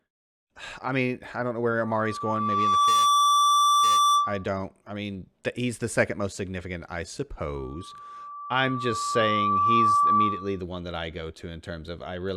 I mean, I don't know where Amari's going. Maybe in the fifth, sixth. I don't. I mean, th- he's the second most significant, I suppose. I'm just saying he's immediately the one that I go to in terms of I really